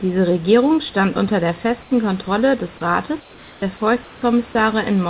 Diese Regierung stand unter der festen Kontrolle des Rates der Volkskommissare in